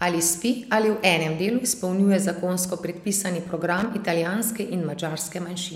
Ali spi ali v enem delu izpolnjuje zakonsko predpisani program italijanske in madžarske manjšine.